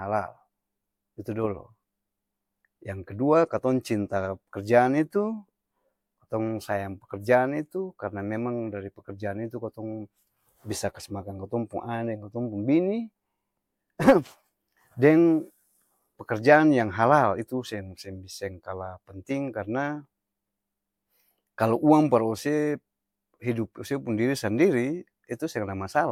halal! Itu dolo, yang kedua katong cinta pekerjaan itu, katong sayang pekerjaan itu, karna memang dari pekerjaan itu katong bisa kas makang katong pung ana deng katong pung bini deng pekerjaan yang halal itu seng, seng bis, seng kala penting karna, kalo uang par ose hidop se pung diri sendiri, itu seng da masalah.